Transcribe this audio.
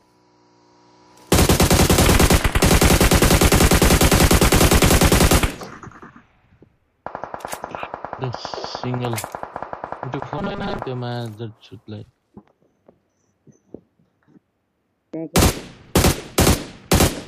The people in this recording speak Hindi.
सिंगल फोन आहे ना ते माझ्या जर सुटलाय